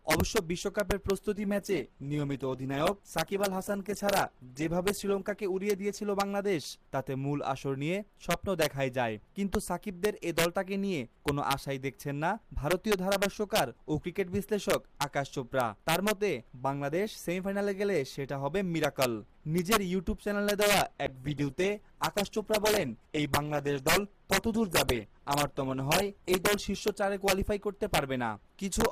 অবশ্য বিশ্বকাপের প্রস্তুতি ম্যাচে নিয়মিত অধিনায়ক সাকিব আল হাসানকে ছাড়া যেভাবে শ্রীলঙ্কাকে উড়িয়ে দিয়েছিল বাংলাদেশ তাতে মূল আসর নিয়ে স্বপ্ন দেখাই যায় কিন্তু সাকিবদের এ দলটাকে নিয়ে কোনো আশাই দেখছেন না ভারতীয় ধারাভাষ্যকার ও ক্রিকেট বিশ্লেষক আকাশ চোপড়া তার মতে বাংলাদেশ সেমিফাইনালে গেলে সেটা হবে মিরাকল নিজের ইউটিউব চ্যানেলে দেওয়া এক ভিডিওতে আকাশ চোপড়া বলেন এই বাংলাদেশ দল কতদূর যাবে আমার তো মনে হয় এই দল শীর্ষ চারে কোয়ালিফাই করতে পারবে না কিছু